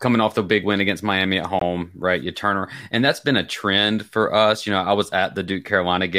Coming off the big win against Miami at home, right? You turn around, and that's been a trend for us. You know, I was at the Duke Carolina